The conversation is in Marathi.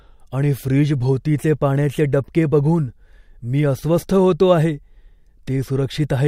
आणि फ्रीजभोवतीचे पाण्याचे डबके बघून मी अस्वस्थ होतो आहे, ते सुरक्षित आहे